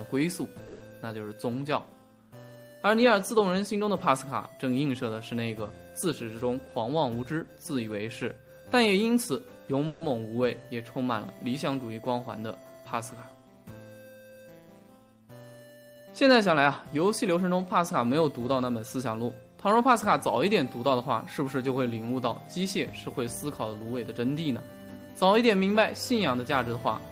归宿，那就是宗教。而《尼尔：自动人心》中的帕斯卡，正映射的是那个自始至终狂妄无知、自以为是，但也因此勇猛无畏、也充满了理想主义光环的帕斯卡。现在想来啊，游戏流程中帕斯卡没有读到那本思想录。倘若帕斯卡早一点读到的话，是不是就会领悟到机械是会思考的芦苇的真谛呢？早一点明白信仰的价值的话，